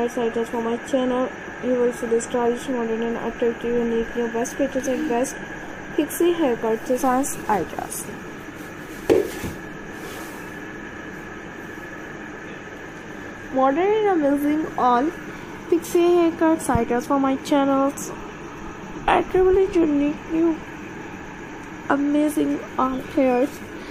for my channel. see the stylish modern and attractive unique new best features and best pixie haircut designs I just. Modern and amazing all pixie haircuts I for my channels. Attractive, unique new amazing all hairs